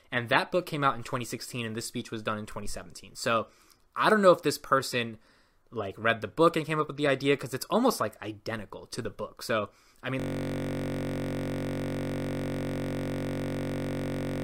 And that book came out in 2016, and this speech was done in 2017. So, I don't know if this person like read the book and came up with the idea because it's almost like identical to the book. So I mean